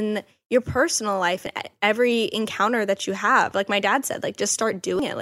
in your personal life every encounter that you have. Like my dad said, like just start doing it,